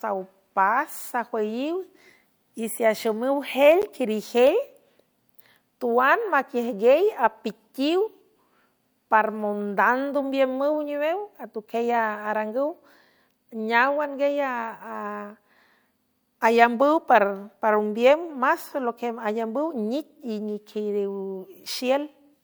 opás sajuayiw y siaxomüw hel kuirije tuan maquiüjguey apiqiw parmondandombiümüw newew atuquiey arangüw neáwangüy alambüw par ombiem más loe ayambüw nic y niquiriw xiel.